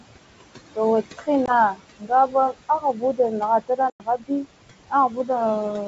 to wek thinna ngaba ahbude nahatra naha bi